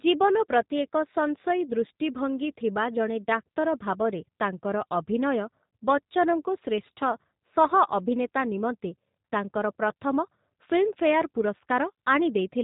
ଜୀବନ ପ୍ରତି ଏକ ସଂଶୟୀ ଦୃଷ୍ଟିଭଙ୍ଗୀ ଥିବା ଜଣେ ଡାକ୍ତର ଭାବରେ ତାଙ୍କର ଅଭିନୟ, ବଚ୍ଚନଙ୍କୁ ଶ୍ରେଷ୍ଠ ସହ ଅଭିନେତା ନିମନ୍ତେ ତାଙ୍କର ପ୍ରଥମ ଫିଲ୍ମ୍‌ଫେୟାର୍ ପୁରସ୍କାର ଆଣିଦେଇଥିଲା